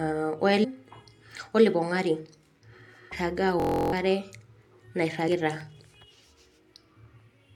oo lepungaa are airaag awok enkare nairagita